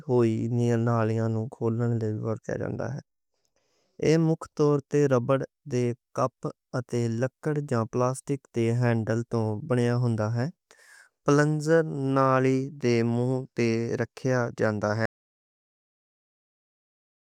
تر ایہ ربڑ دے کپ تے لکڑی یا پلاسٹک دے ہینڈل نال بنا ہوتا ہے۔ پلنجر نالی دے منہ تے رکھیا جاندا ہے